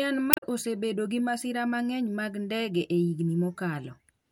Myanmar osebedo gi masira mang'eny mag ndege e higni mokalo.